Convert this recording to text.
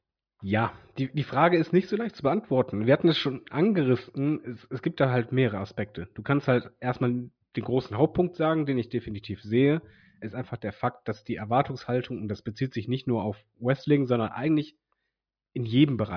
Ja, die, die Frage ist nicht so leicht zu beantworten. Wir hatten es schon angerissen. Es, es gibt da halt mehrere Aspekte. Du kannst halt erstmal den großen Hauptpunkt sagen, den ich definitiv sehe, ist einfach der Fakt, dass die Erwartungshaltung, und das bezieht sich nicht nur auf Wrestling, sondern eigentlich in jedem